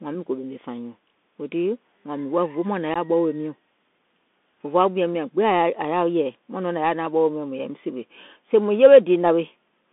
mìŋ gò ɓèmè fàìŋ nyùùŋ, wȧȧŋ weètii mìŋ woȧ wȧȧŋ muȧŋ nȧŋ yaȧ ɓɔɔwò miɔ̀ŋ, òfoo aŋ wùìyaum nyȧŋ gbiŋ ȧŋ yaȧ yɛ̀ɛ̀, muȧŋ nɔŋ nȧŋ yaȧ ɓɔɔwò miɔ̀ŋ mùŋ yȧìm sìwè, sèè mùŋ yewe dìì nàwèè,